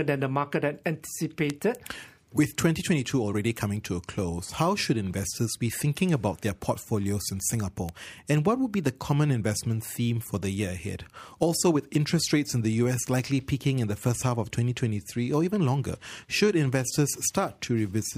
than the market had anticipated. With 2022 already coming to a close, how should investors be thinking about their portfolios in Singapore? And what would be the common investment theme for the year ahead? Also, with interest rates in the US likely peaking in the first half of 2023 or even longer, should investors start to revisit